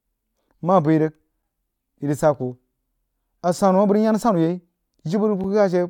mmah bəi rig yi rig seh kuh a sannu abəg rig yean sannu yai jibə rig buh bah she